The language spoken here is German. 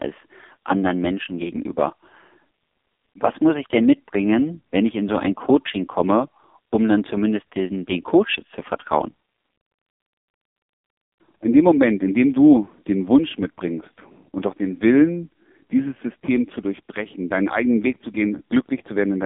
ist, anderen Menschen gegenüber, was muss ich denn mitbringen, wenn ich in so ein Coaching komme, um dann zumindest den, den Coaches zu vertrauen? In dem Moment, in dem du den Wunsch mitbringst und auch den Willen, dieses System zu durchbrechen, deinen eigenen Weg zu gehen, glücklich zu werden in